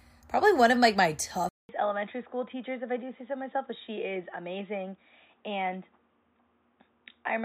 probably one of like my toughest elementary school teachers if I do say so myself, but she is amazing. And I